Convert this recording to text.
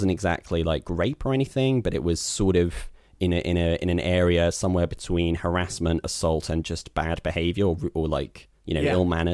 exactly like rape or anything, but it was sort of in a, in a in an area somewhere between harassment, assault, and just bad behavior or, or like you know yeah. ill manners.